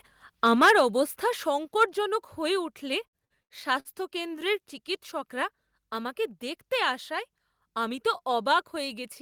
আমার অবস্থা সঙ্কটজনক হয়ে উঠলে স্বাস্থ্যকেন্দ্রের চিকিৎসকরা আমাকে দেখতে আসায় আমি তো অবাক হয়ে